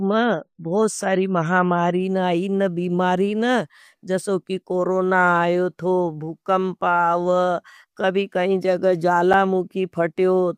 में बहुत सारी महामारीन आ इन बीमारीन जसो की कोरोना आयो थो। भुकंपाव, कभी कईं जग जाला मुकी फटयो,